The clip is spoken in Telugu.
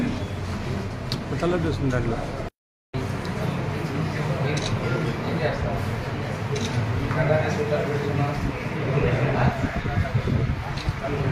దాంట్లో చేస్తాం